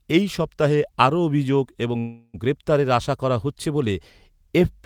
এই সপ্তাহে আরও অভিযোগ এবং গ্রেপ্তারের আশা করা হচ্ছে বলে এফপির